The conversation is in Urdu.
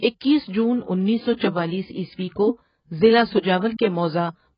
اکیس جون انیس سو چوالیس عیسوی کو ضلع سجاول کے موضع